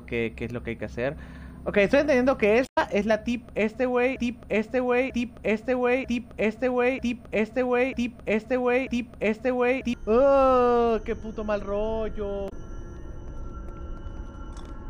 qué, es lo que hay que hacer. Ok, estoy entendiendo que es la tip... Este güey ¡Oh! ¡Qué puto mal rollo!